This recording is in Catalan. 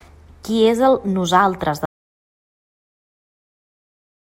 Qui és el «nosaltres» de